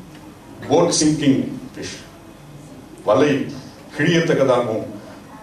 boat sinking fish வலை கிழியத்தக்கதாகவும்